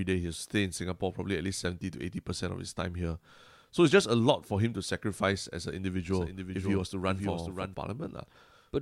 day. He has to stay in Singapore probably at least seventy to eighty percent of his time here. So it's just a lot for him to sacrifice as an individual if he was to run for for parliament, But